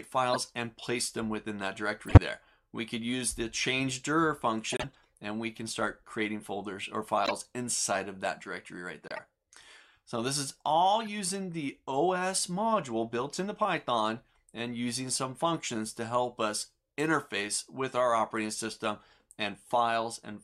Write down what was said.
files and place them within that directory there we could use the change dir function and we can start creating folders or files inside of that directory right there. So this is all using the OS module built into Python and using some functions to help us interface with our operating system and files and